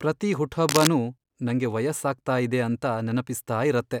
ಪ್ರತಿ ಹುಟ್ಟ್ಹಬ್ಬನೂ ನಂಗೆ ವಯಸ್ಸಾಗ್ತಾ ಇದೆ ಅಂತ ನೆನಪಿಸ್ತಾ ಇರತ್ತೆ.